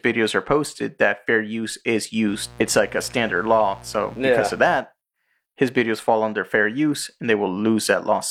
videos are posted that fair use is used. It's like a standard law. So because yeah. of that, his videos fall under fair use and they will lose that lawsuit